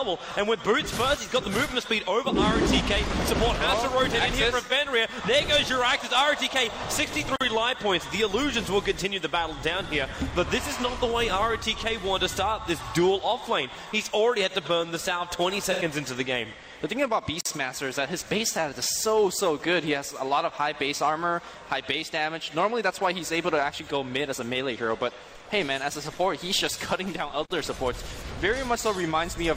And with Boots first, he's got the movement speed over RTK. Support has to oh, rotate in here from Fenrir. There goes your axes. RTK, 63 life points. The illusions will continue the battle down here. But this is not the way RTK wanted to start this dual offlane. He's already had to burn the south 20 seconds into the game. The thing about Beastmaster is that his base stats is so, so good. He has a lot of high base armor, high base damage. Normally, that's why he's able to actually go mid as a melee hero, but hey man, as a support, he's just cutting down other supports. Very much so reminds me of